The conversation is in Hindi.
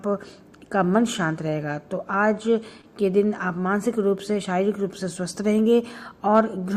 का मन शांत रहेगा तो आज के दिन आप मानसिक रूप से शारीरिक रूप से स्वस्थ रहेंगे और